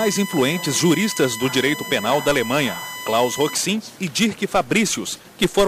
influentes juristas do direito penal da Alemanha, Klaus Roxin e Dirk Fabricius, que foram